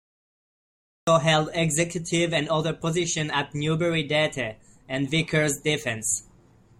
also held executive and other positions at Newberry Data, and Vickers Defense.